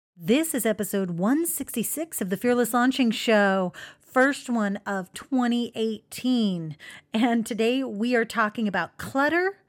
This is episode 166 of the Fearless Launching Show, first one of 2018. And today we are talking about clutter,